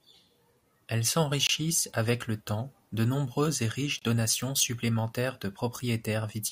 Elles s'enrichissent avec le temps, de nombreuses et riches donations supplémentaires de propriétaires